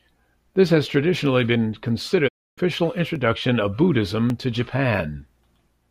This has traditionally been considered official introduction of Buddhism to Japan.